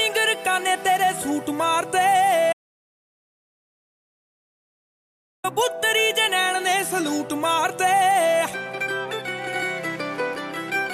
ਨੇ ਤੇਰੇ ਸੂਟ ਮਾਰਦੇ ਕਬੂਤਰੀ ਜਨੈਣ ਨੇ ਸਲੂਟ ਮਾਰਦੇ